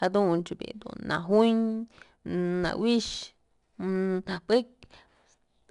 jadun jedun najuñ nawi'ix nabëkyë